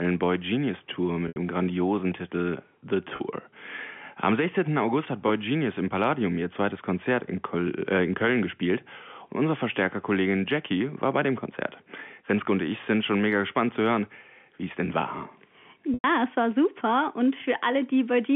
Boy Genius Tour mit dem grandiosen Titel The Tour. Am 16. August hat Boy Genius im Palladium ihr zweites Konzert in, Köl äh, in Köln gespielt und unsere Verstärkerkollegin Jackie war bei dem Konzert. Renske und ich sind schon mega gespannt zu hören, wie es denn war. Ja, es war super. Und für alle, die Boy